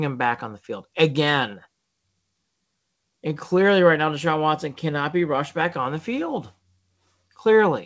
him back on the field again. And clearly, right now, Deshaun Watson cannot be rushed back on the field. Clearly.